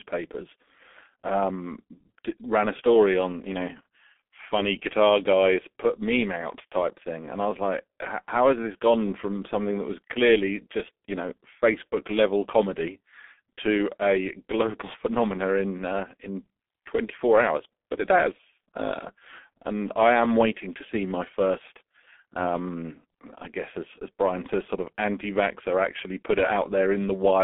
newspapers, um, d- ran a story on you know funny guitar guys put meme out type thing, and I was like, how has this gone from something that was clearly just you know Facebook level comedy? To a global phenomena in uh, in 24 hours, but it has. Uh, and I am waiting to see my first, um, I guess, as, as Brian says, sort of anti vaxxer actually put it out there in the wild